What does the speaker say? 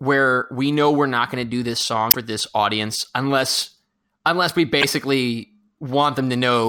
where we know we're not going to do this song for this audience unless unless we basically want them to know